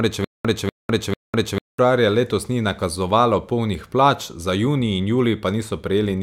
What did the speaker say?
namreč februarja letos ni nakazovalo polnih plač, za junij in julij pa niso prejeli